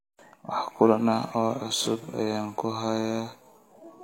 Wax kulan ah oo cusub ayaan ku hayaa